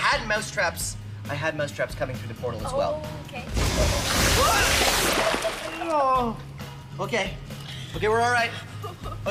had mousetraps. I had mousetraps coming through the portal as oh, well. Okay. oh. Okay. Okay, we're all right.